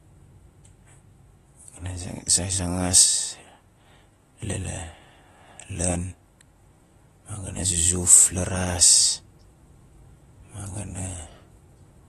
zazangas la- la- ian ma ga na zuzuf la raas ma ga na